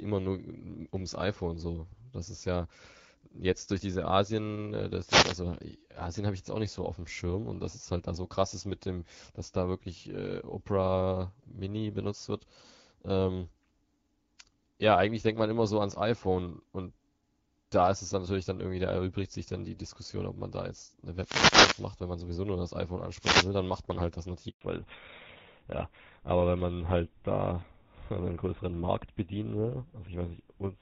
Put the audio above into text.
immer nur ums iPhone so. Das ist ja jetzt durch diese Asien, äh, das, das, also Asien habe ich jetzt auch nicht so auf dem Schirm und das ist halt da so krass ist mit dem, dass da wirklich äh, Opera Mini benutzt wird. Ähm, ja, eigentlich denkt man immer so ans iPhone und da ist es dann natürlich dann irgendwie, da erübrigt sich dann die Diskussion, ob man da jetzt eine Web-App draus macht, wenn man sowieso nur das iPhone ansprechen will, dann macht man halt das nativ, weil ja, aber wenn man halt da einen größeren Markt bedienen will, also ich weiß nicht, uns